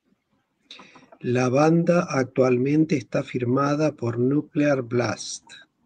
La banda actualmente está firmada por Nuclear Blast.